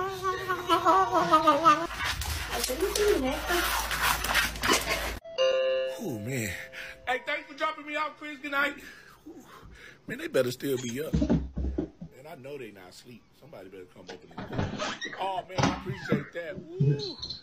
Man, they better still be up. And I know they not asleep. Somebody better come open door. Oh man, I appreciate that. Woo.